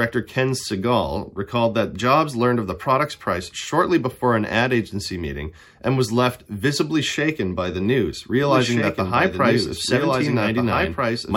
director Ken Segall recalled that Jobs learned of the product's price shortly before an ad agency meeting and was left visibly shaken by the news, realizing that the high price of $17.99